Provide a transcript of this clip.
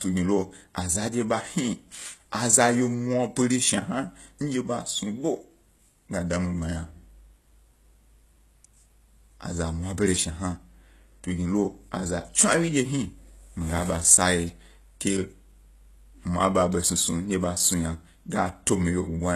tugo lo se de he egnaya e he tugo lo be da hedye hegna hegaya, zandye ḃa hni. aza yo mwabare shnihna ndye ḃa snu ḃo ga da mi gbma yna, aza mwabare shni hna tungni lo aza tsawyi ndye hni migaba ba ye, ke ḃa bosnusnu ndye snu yna da ga ta mi wyego bwa